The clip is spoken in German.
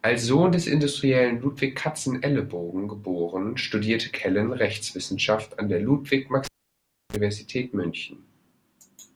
Als Sohn des Industriellen Ludwig Katzenellenbogen geboren, studierte Kellen Rechtswissenschaft an der Ludwig-Maximilians-Universität München.